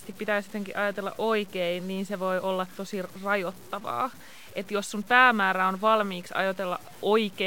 pitäisi jotenkin ajatella oikein, niin se voi olla tosi rajoittavaa. Että jos sun päämäärä on valmiiksi ajatella oikein,